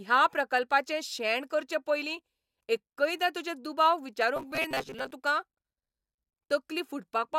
ह्या प्रकल्पाचें शेण करचे पयलीं एक्कयदां तुजे दुबाव विचारूंक वेळ नाशिल्लो तुका? तकली फुटपाक